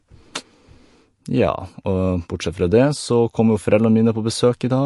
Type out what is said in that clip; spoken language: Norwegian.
Ja, og bortsett fra det så kommer jo foreldrene mine på besøk i